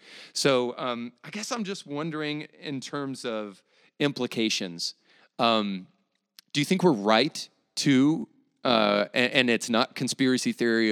So um, I guess I'm just wondering in terms of implications. Um, do you think we're right to, uh, and, and, it's not conspiracy theory